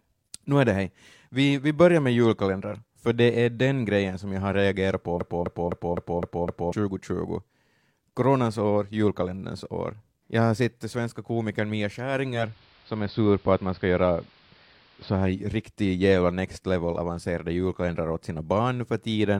Nu är det hej. Vi, vi börjar med julkalendrar, för det är den grejen som jag har reagerat på 2020. Coronans år, julkalenderns år. Jag har sett svenska komikern Mia Skäringer som är sur på att man ska göra så här riktig jävla next level avancerade julkalendrar åt sina barn nu för tiden.